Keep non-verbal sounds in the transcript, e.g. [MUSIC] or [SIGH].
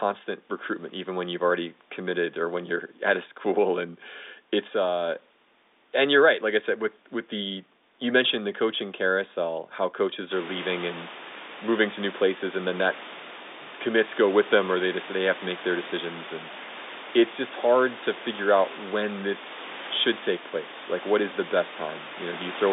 constant recruitment even when you've already committed or when you're [LAUGHS] at a school and it's uh and you're right like i said with with the you mentioned the coaching carousel how coaches are leaving and moving to new places and then that commits go with them or they just they have to make their decisions and it's just hard to figure out when this should take place like what is the best time you know do you throw